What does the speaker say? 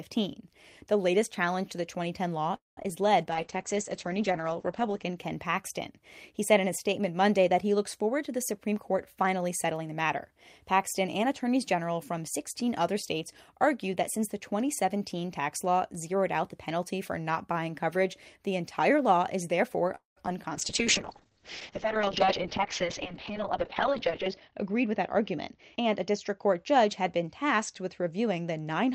2015. The latest challenge to the 2010 law is led by Texas Attorney General Republican Ken Paxton. He said in a statement Monday that he looks forward to the Supreme Court finally settling the matter. Paxton and attorneys general from 16 other states argued that since the 2017 tax law zeroed out the penalty for not buying coverage, the entire law is therefore unconstitutional. A federal judge in Texas and panel of appellate judges agreed with that argument, and a district court judge had been tasked with reviewing the 900